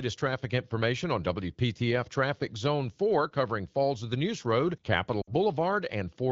latest traffic information on WPTF Traffic Zone 4 covering Falls of the Neuse Road, Capital Boulevard, and